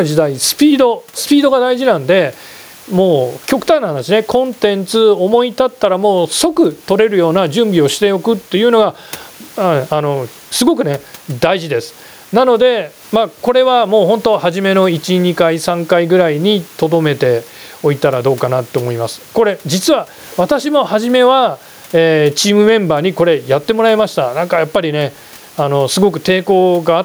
時代スピードスピードが大事なんでもう極端な話ねコンテンツ思い立ったらもう即取れるような準備をしておくっていうのがあのすごくね大事です。なのでまあこれはもう本当初めの12回3回ぐらいにとどめておいたらどうかなと思います。これ実は私も初めは、えー、チームメンバーにこれやってもらいました。なんかやっぱりねあのすごく抵抗があ